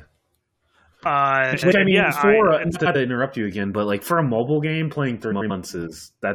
Uh, Which I mean, yeah, for I, not to interrupt you again, but like for a mobile game, playing three months is that's